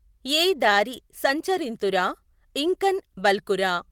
ఏ దారి సంచరింతురా ఇఁకఁ బల్కురా